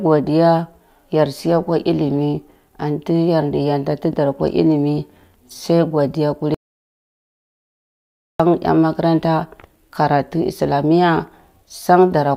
godiya hjar sya kwa nimi anti yar yanta ti dar aka ilimi sai godiya kuli sang eh makaranta karatu islamiya sang